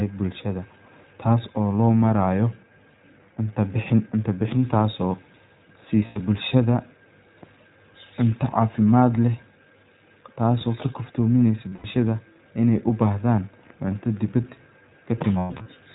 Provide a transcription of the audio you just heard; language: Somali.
bulshada, taaso oo loo maraayo cunta bixin, cunta bixintaaso siiso bulshada cunta caafimaad leh taaso ka kaftoomineyso bulshada inay ubahdaan cunto dibad katimaado